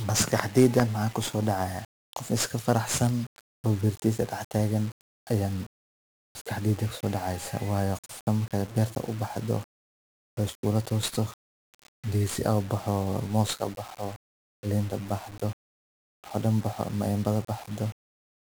Maskaxdeyda maxa ku soo dhacaya qof iska faraxsan buu birtiisa dhaqtaygan ayan. Bas ka hadhiisyen ma ku soo dhacaysa waayo. Qofka makay beer ta u baxdo oo isku walaacoosto. Dii si aw baxoo mooska baxoo leenda baxdo xoolo baxo maynbada baxdo.